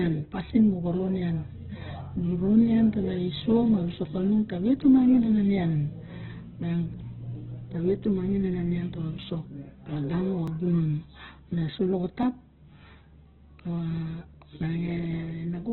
nian nu ron nian tewe sion ma wisok kanung ta wet tumangin a nian miang ta we tumangin ana nian taning ma wisok ta wet tumangin ana nian taning ma wisok ta wet tumangin nian miang ta wet tumangin anian tawa wison lagamo xa gunon naso loxotam opiang e nago